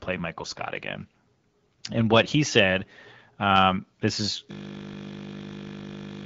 play Michael Scott again? And what he said um, this is